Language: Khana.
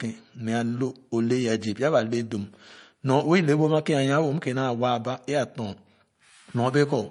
kèn ma a lo o le yɛ zii pya ba le dum nor-we i le bu ama ah wo kèn naa waa ba lo a tɔn nor bee kɔ